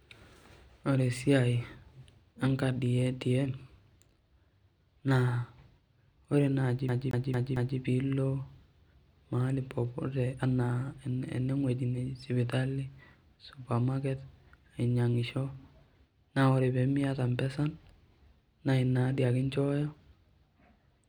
Ore esiai enkadi e ATM, naa ore naji pilo mahali popote anaa eneng'oji naji sipitali, supermarket ainyang'isho, na ore pemiata mpesan, na ina adi ake inchooyo,